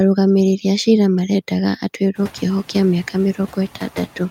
Arũgamĩrĩri a ciira marendaga atuĩrwo kĩoho kĩa mĩaka mĩrongo ĩtandatũ